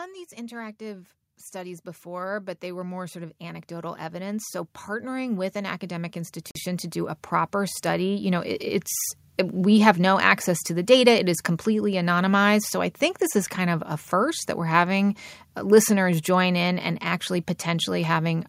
these interactive studies before, but they were more sort of anecdotal evidence. So partnering with an academic institution to do a proper study, you know, it, it's we have no access to the data. It is completely anonymized. So I think this is kind of a first that we're having uh, listeners join in and actually potentially having